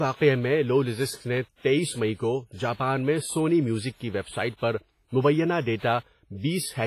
واقعے میں لولزسک نے ۲۳ مئی کو جاپان میں سونی میوزک کی ویب سائٹ پر مبینہ ڈیٹا بیس